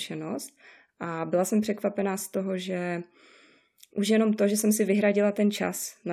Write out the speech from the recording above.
zkušenost. A byla jsem překvapená z toho, že už jenom to, že jsem si vyhradila ten čas na